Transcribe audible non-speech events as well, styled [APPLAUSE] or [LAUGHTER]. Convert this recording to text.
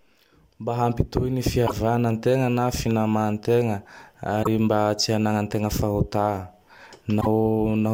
Mba hampitohy ny fihavagnategna na finamategna ary mba tsy anagnategna fahotà. Naho [HESITATION] naho